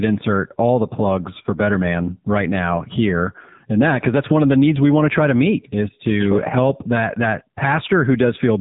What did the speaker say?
insert all the plugs for Better Man right now here and that because that's one of the needs we want to try to meet is to sure. help that that pastor who does feel